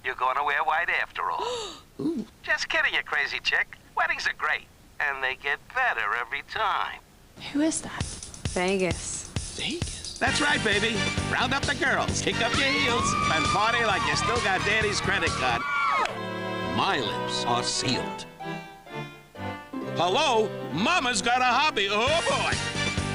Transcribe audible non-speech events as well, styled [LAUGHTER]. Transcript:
you're going to wear white after all. [GASPS] Just kidding, you crazy chick. Weddings are great, and they get better every time. Who is that? Vegas. Vegas? That's right, baby. Round up the girls, kick up your heels, and party like you still got daddy's credit card. My lips are sealed. Hello? Mama's got a hobby. Oh,